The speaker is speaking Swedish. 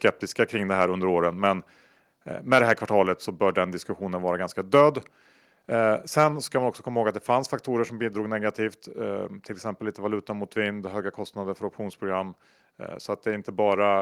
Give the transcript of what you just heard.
skeptiska kring det här under åren men eh, med det här kvartalet så bör den diskussionen vara ganska död. Eh, sen ska man också komma ihåg att det fanns faktorer som bidrog negativt, eh, till exempel lite valutamotvind, höga kostnader för optionsprogram, Eh, så att det är inte bara